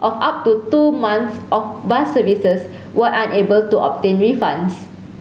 of up to two months of bus services were unable to obtain refunds